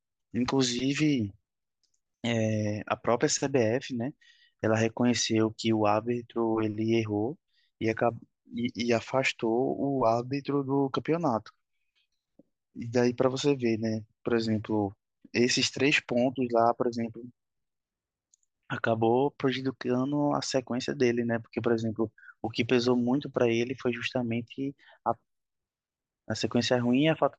inclusive eh, a própria CBF, né? Ela reconheceu que o árbitro ele errou e, acab e, e afastou o árbitro do campeonato. E daí para você ver, né? Por exemplo, esses três pontos lá, por exemplo, acabou prejudicando a sequência dele, né? Porque, por exemplo, o que pesou muito pra ele foi justamente a, a sequência ruim e a falta